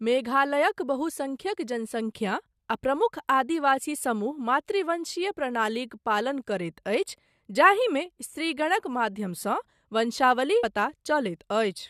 मेघालयक बहुसंख्यक जनसंख्या आ प्रमुख आदिवासी समूह मातृवंशीय प्रणालीक पालन करैत अछि जाहिमे स्त्रीगणक माध्यमसँ वंशावली पता चलैत अछि।